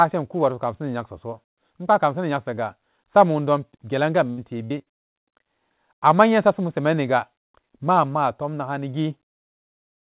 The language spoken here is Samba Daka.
kasen ku wariko ka masanan nenyeksuso in kpaa ka masanan nyeksa ga samumdon gelang den ben tebe amma inye in sa samun semanniga ma'ama a tom nagan rigi